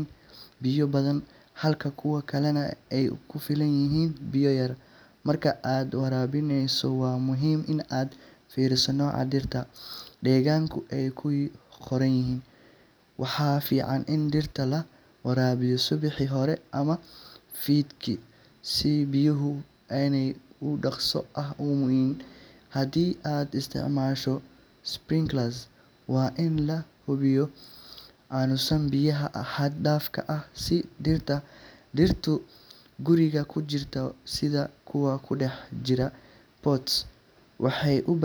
biyo badan, halka kuwa kalena ay ku filan yihiin biyo yar. Marka aad waraabinayso, waa muhiim in aad fiiriso nooca dhirta iyo deegaanka ay ku korayaan. Waxaa fiican in dhirta la waraabiyo subaxii hore ama fiidkii si biyuhu aanay si dhakhso ah u uumiyin. Haddii aad isticmaashay sprinkler, waa in la hubiyaa inuusan biyaha xad dhaaf ah siin dhirta. Dhirta guriga ku jirta, sida kuwa ku dhex jira pot, waxay u